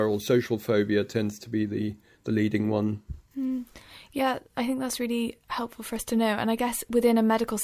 social phobia tends to be the, the leading one. Mm. Yeah, I think that's really helpful for us to know. And I guess within a medical